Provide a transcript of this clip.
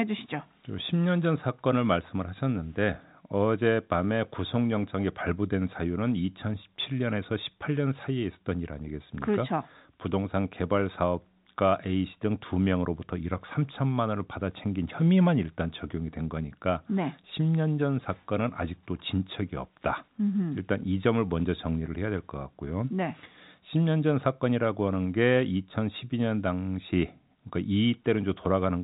해주시죠. 10년 전 사건을 말씀을 하셨는데 어제밤에 구속영장이 발부된 사유는 2017년에서 18년 사이에 있었던 일 아니겠습니까? 그렇죠. 부동산 개발 사업 B씨가 A씨 등두 명으로부터 1억 3천만 원을 받아 챙긴 혐의만 일단 적용이 된 거니까 네. 10년 전 사건은 아직도 진척이 없다. 음흠. 일단 이 점을 먼저 정리를 해야 될 것 같고요. 네. 10년 전 사건이라고 하는 게 2012년 당시 그러니까 이때는 좀 돌아가는